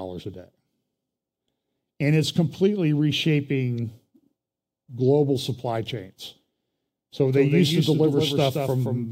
a day. And it's completely reshaping global supply chains. So they used to deliver stuff from,